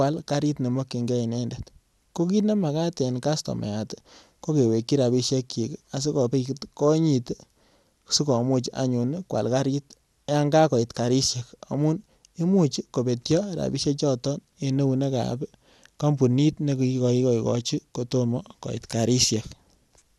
kwal karit nemakyinge inendet. Ko kit nemagat en kastomayat ko kewekyi rapisiekyik asigopit konyit sikomuch anyun kwal karit yon kakoit karisiek amun imuch kobetyo rapisiechoto eneunekab kampunit nekigoigochi kotomo koit karisiek.